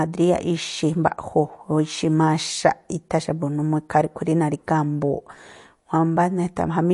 ma̱dríyáꞌ ixi̱ mba̱ꞌju̱ o̱ ixi̱ maxaꞌ itha xa̱bu̱ numuu ikhaa ríꞌkhui̱ rí narígá a̱mbu̱u̱ꞌ. wámbá jamí